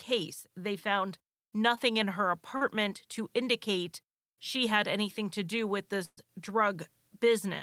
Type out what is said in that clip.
case. They found nothing in her apartment to indicate she had anything to do with this drug business.